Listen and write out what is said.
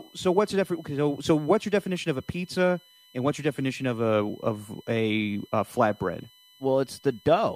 so what's the defi- so, so what's your definition of a pizza and what's your definition of a of a, a uh, flatbread well it's the dough